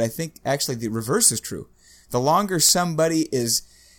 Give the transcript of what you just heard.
i think actually the reverse is true the longer somebody is